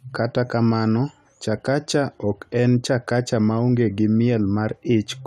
Kata kamano, Chakacha ok en Chakacha maonge gi miel mar ich